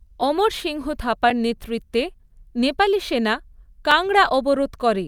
অমর সিংহ থাপার নেতৃত্বে নেপালি সেনা কাংড়া অবরোধ করে।